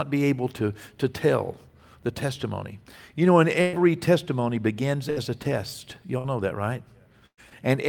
be able to to tell the testimony. You know, and every testimony begins as a test. Y'all know that, right? And